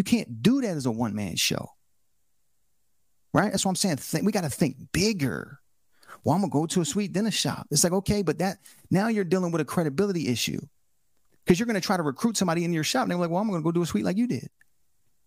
can't do that as a one man show. Right? That's what I'm saying. we got to think bigger. Well, I'm going to go to a sweet dinner shop. It's like, okay, but that now you're dealing with a credibility issue because you're going to try to recruit somebody into your shop. And they're like, well, I'm going to go do a suite like you did